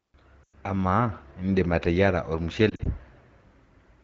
amaa indim ateyiara olmushele?